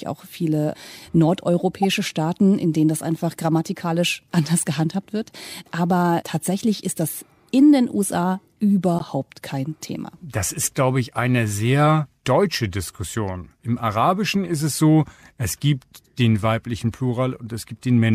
auch viele nordeuropäische Staaten, in denen das einfach grammatikalisch anders gehandhabt wird. Aber tatsächlich ist das in den USA überhaupt kein Thema. Das ist, glaube ich, eine sehr deutsche Diskussion. Im Arabischen ist es so, es gibt den weiblichen Plural und es gibt den